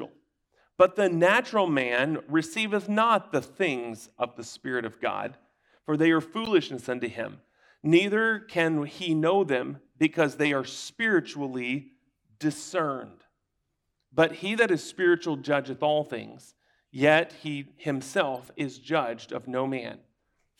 But the natural man receiveth not the things of the Spirit of God, for they are foolishness unto him neither can he know them because they are spiritually discerned. But he that is spiritual judgeth all things, yet he himself is judged of no man.